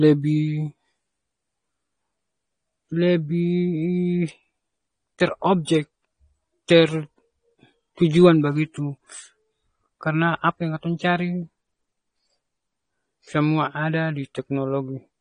lebih lebih terobjek, tertujuan bagitu. Karna apa yang katong cari samua ada di teknologi.